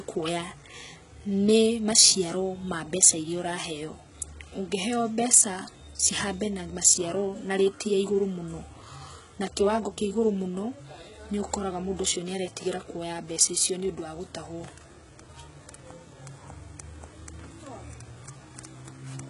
kuoya nĩ maciaro ma mbeca iria ũraheo. Ũngĩ heo mbeca cihambe na maciaro na rate ya igũrũ mũno. Na kĩwango kĩ igũrũ mũno, nĩ ũkoraga mũndũ ũcio nĩ aretigĩra kuoya mbeca icio nĩ ũndũ wa gũtahũo.